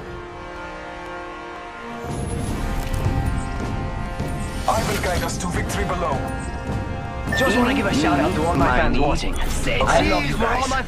I will guide us to victory below. Just want to give a shout out to all my, my fans watching. Say, I love you guys.